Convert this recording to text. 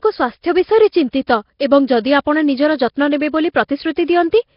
ସ୍ୱାସ୍ଥ୍ୟ ବିଷୟରେ ଚିନ୍ତିତ, ଏବଂ ଯଦି ଆପଣ ନିଜର ଯତ୍ନ ନେବେ ବୋଲି ପ୍ରତିଶ୍ରୁତି ଦିଅନ୍ତି